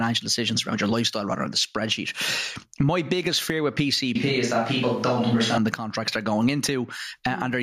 financial decisions around your lifestyle rather than the spreadsheet my biggest fear with PCP is that people don't understand the contracts they're going into uh, mm. and they're